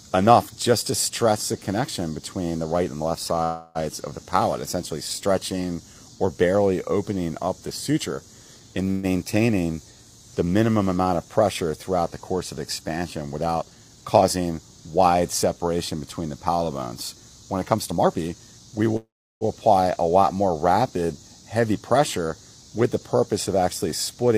enough just to stress the connection between the right and left sides of the palate, essentially stretching or barely opening up the suture and maintaining the minimum amount of pressure throughout the course of expansion without causing wide separation between the palatal bones. When it comes to MARPE, we will apply a lot more rapid, heavy pressure with the purpose of actually splitting